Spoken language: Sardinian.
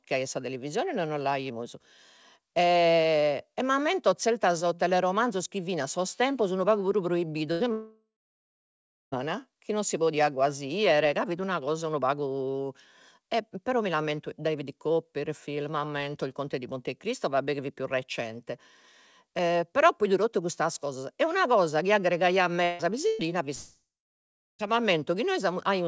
Chi aiat sa televisione e nois non l'aimus e m'ammento zertos teleromanzos chi fin a sos tempos unu pagu puru proibidios, eo americana, chi non si podiat quasi 'idere ca fit una cosa unu pagu, prò mi l'ammento David Copperfield, m'ammento il conte di Montecristo, va bè chi fit pius recente, però apo idu totu custas cosas, e una cosa chi aggregaiat meda sa piseddina fit ca m'ammento chi nois aimus